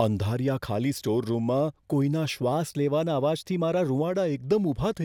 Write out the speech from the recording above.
અંધારિયા ખાલી સ્ટોર રૂમમાં કોઈના શ્વાસ લેવાના અવાજથી મારાં રૂંવાડા એકદમ ઊભા થઈ